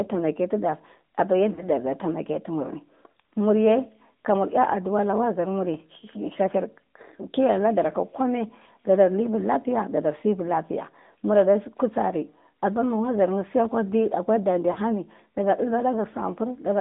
taimake tidar apa yandaye taimake tumuri, murye kamur iya adua la wazarmuri ka hyel kiyaye ladar ka komai dadar livi lafiya dadar sivi lafiya, murada kutsari apamu wazarnye siyakwa dandi hani darda ɗilba lag sampur